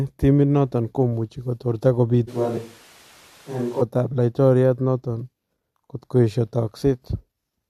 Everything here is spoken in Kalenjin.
timit noton komuchi kotorta kobiit waleet en kootab laitoriat noton kotkoesha takseet .